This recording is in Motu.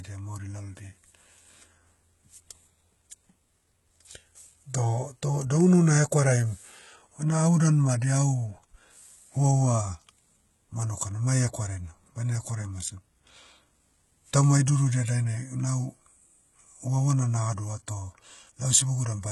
edia mauri lalodiai. Doh- toh dounu na hekwaraim, una au dan ma dia au, huahua, manokana mai hekwaraina, baine hekwarai masem. Tauma idurudia dainai, nau, huauana nahadoa toh, lau sibogu dan ba